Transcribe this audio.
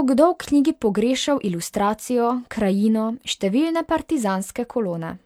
kdo v knjigi pogrešal ilustracijo, krajino, številne partizanske kolone.